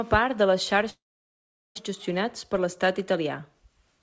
part de la xarxa gestionats per l'estat italià.